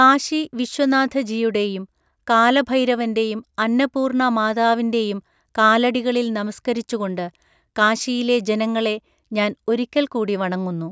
കാശി വിശ്വനാഥജിയുടെയും, കാലഭൈരവന്റെയും അന്നപൂര്ണ്ണ മാതാവിന്റെയും കാലടികളില്‍ നമസ്ക്കരിച്ചുകൊണ്ട് കാശിയിലെ ജനങ്ങളെ ഞാന്‍ ഒരിക്കല് കൂടി വണങ്ങുന്നു.